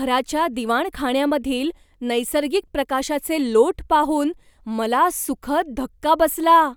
घराच्या दिवाणखाण्यामधील नैसर्गिक प्रकाशाचे लोट पाहून मला सुखद धक्का बसला.